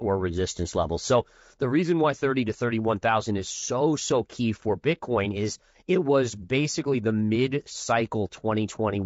or resistance levels. So the reason why 30 to 31,000 is so so key for Bitcoin is it was basically the mid cycle 2021